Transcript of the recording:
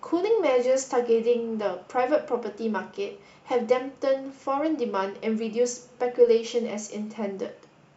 cooling measures targeting the private property market have dampened foreign demand and reduce speculation as intended